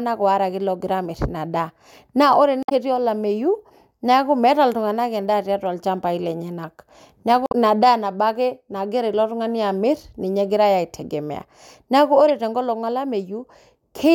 waare loogira aamirr ina daa, naa ore ketii olameyu, neeku meeta iltung'ana endaa too lchambai neeku inadaa nagira ilo tung'ani amirr egirae aaitegemeya. Neeku ore te nkolong olameyu,